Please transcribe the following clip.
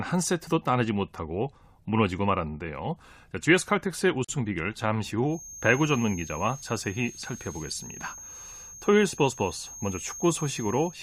한 세트도 따내지 못하고 무너지고 말았는데요. GS 칼텍스의 우승 비결 잠시 후 배구 전문 기자와 자세히 살펴보겠습니다. 토요일 스포츠 버스 먼저 축구 소식으로